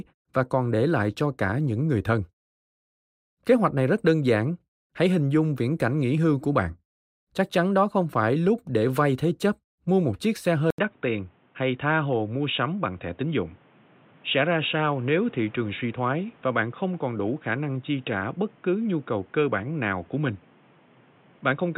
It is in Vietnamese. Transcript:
và còn để lại cho cả những người thân kế hoạch này rất đơn giản hãy hình dung viễn cảnh nghỉ hưu của bạn chắc chắn đó không phải lúc để vay thế chấp mua một chiếc xe hơi đắt tiền hay tha hồ mua sắm bằng thẻ tín dụng sẽ ra sao nếu thị trường suy thoái và bạn không còn đủ khả năng chi trả bất cứ nhu cầu cơ bản nào của mình bạn không